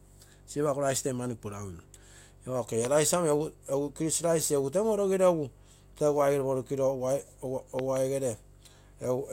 siropogu ako rice toi mani kuraui, ok ia rice amo egu, egu chris rice temmo rasiro egu tee oguai gere porukiro, oguaiere, esui